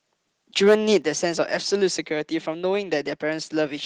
children need that sense of absolute security from knowing that their parents love each